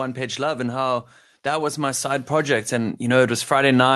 One Page Love and how that was my side project. And, you know, it was Friday nights,